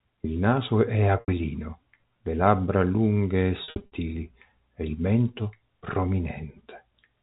Il naso è aquilino, le labbra lunghe e sottili e il mento prominente.